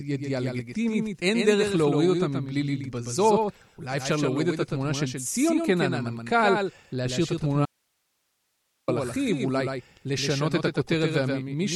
ידיעה לגיטימית, אין דרך להוריד אותה מבלי להתבזות, אולי אפשר להוריד את התמונה של ציון קנן, המנכ"ל, להשאיר את התמונה, על אחיו, אולי לשנות את הכותרת והמשנה,